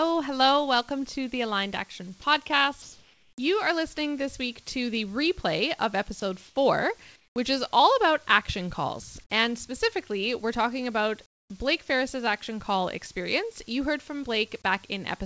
hello. Welcome to the Aligned Action Podcast. You are listening this week to the replay of episode four, which is all about action calls. And specifically, we're talking about Blake Ferris's action call experience. You heard from Blake back in